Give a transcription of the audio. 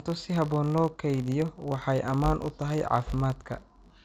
si habboon loo kaydiyo waxay ammaan u tahay caafimaadka.